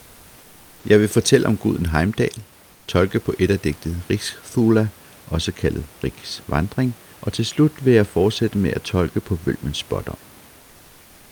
Jeg vil fortælle om guden Heimdal, tolke på et af digtet Rigsthula, også kaldet Riks Vandring, og til slut vil jeg fortsætte med at tolke på Vølvens om.